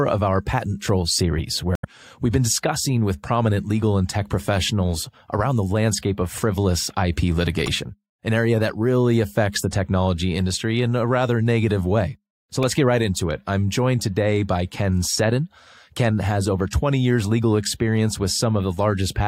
of our Patent Troll series, where we've been discussing with prominent legal and tech professionals around the landscape of frivolous IP litigation, an area that really affects the technology industry in a rather negative way. So let's get right into it. I'm joined today by Ken Seddon. Ken has over 20 years legal experience with some of the largest